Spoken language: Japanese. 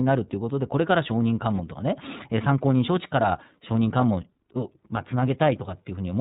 になるっていうことで、これから証人喚問とかね、えー、参考人招致から承認喚問を、まあ、つなげたいとかっていうふうに思